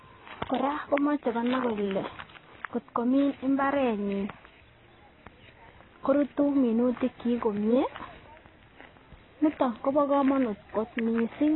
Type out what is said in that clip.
Koraa komoche konai kole kotko min imbarenyin korutu minutik chik komie, niton Kobo komonut kot missing